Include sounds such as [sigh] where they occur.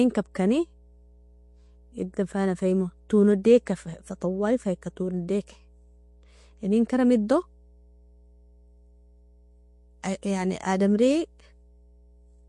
kabkani, edan fa nefimo, tonodi ika fa [hesitation] tawali fa ika tonodiki, inenkaramido [hesitation] ay yani adamri